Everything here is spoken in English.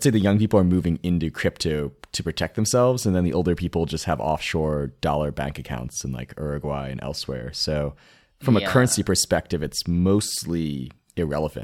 say the young people are moving into crypto to protect themselves, and then the older people just have offshore dollar bank accounts in like Uruguay and elsewhere. So from yeah. a currency perspective, it's mostly irrelevant.